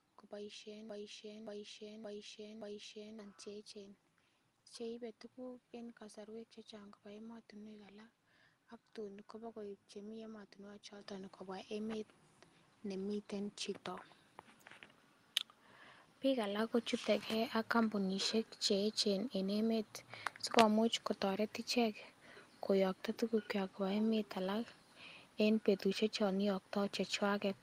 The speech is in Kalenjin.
koboisien choton che eechen cheibe tuguk en kosarwek che chang koba emotinwek alak ak tun kobakoib che emotinwek choton kobwa emet nemiten chito. Biika alak kochute gee ak kompunishek che eechen en emet sikomuch kotoret ichek koyokto tugukywak koba emet alak en betushek chon iyokto chechwaget